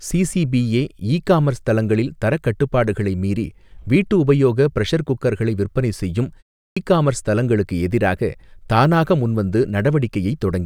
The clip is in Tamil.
சிசிபிஏ இ காமர்ஸ் தளங்களில் தரக்கட்டுப்பாடுகளை மீறி வீட்டு உபயோக பிரஷர் குக்கர்களை விற்பனை செய்யும் இ காமர்ஸ் தளங்களுக்கு எதிராக தானாக முன்வந்து நடவடிக்கையைத்